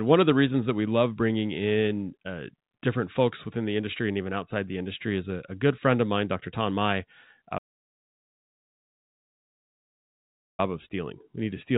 one of the reasons that we love bringing in uh, different folks within the industry and even outside the industry is a, a good friend of mine, Dr. Tom Mai, out job of stealing. We need to steal